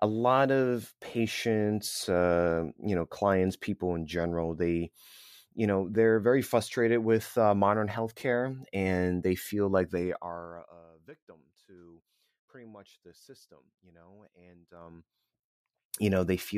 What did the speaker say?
a lot of patients, uh, you know, clients, people in general, they you know they're very frustrated with uh, modern healthcare and they feel like they are a victim to pretty much the system you know and um, you know they feel